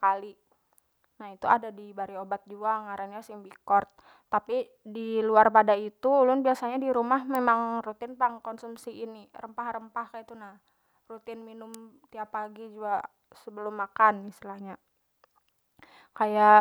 sekali. Na itu ada dibari obat jua ngarannya simbikort, tapi diluar pada itu ulun biasanya dirumah memang rutin pang konsumi ini rempah- rempah keitu na, rutin minum tiap pagi jua sebelum makan istilahnya. Kaya